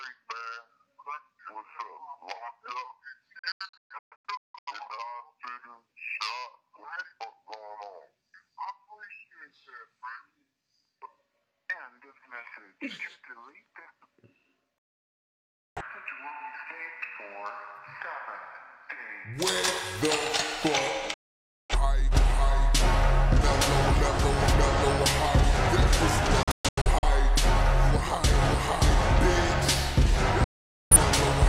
message. delete this will where the fuck is hype? Mellow, mellow, mellow hype. This was mellow hype. Hype, high, bitch. This mellow